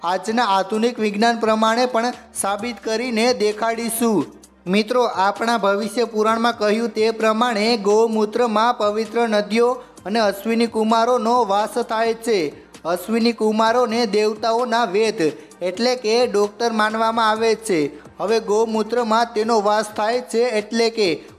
આજના આધુનિક વિજ્ઞાન પ્રમાણે પણ સાબિત કરીને દેખાડીશું મિત્રો આપણા ભવિષ્ય પુરાણમાં કહ્યું તે પ્રમાણે ગૌમૂત્રમાં પવિત્ર નદીઓ અને અશ્વિની કુમારોનો વાસ થાય છે અશ્વિની કુમારોને દેવતાઓના વેદ એટલે કે ડોક્ટર માનવામાં આવે છે હવે ગૌમૂત્રમાં તેનો વાસ થાય છે એટલે કે